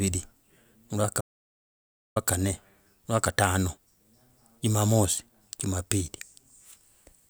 kavili, kwa kanne, iwa katano, jumamosi, jumapili